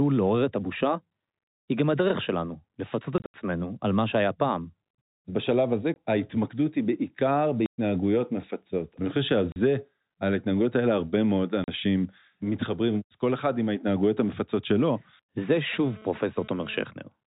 לעורר את הבושה, היא גם הדרך שלנו לפצות את עצמנו על מה שהיה פעם. בשלב הזה ההתמקדות היא בעיקר בהתנהגויות מפצות. אני חושב שעל זה, על ההתנהגויות האלה, הרבה מאוד אנשים מתחברים, אז כל אחד עם ההתנהגויות המפצות שלו. זה שוב פרופסור תומר שכנר.